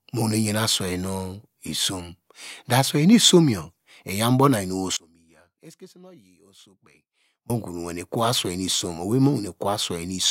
mu wane yen aweinu isom dp aswei nu isomyo iyum ubow oso mu wane kwo aswei nu isom owei mowane kwo aswei nu